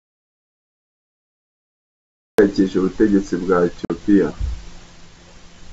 gihangayikishije ubutegetsi bwa Ethiopia.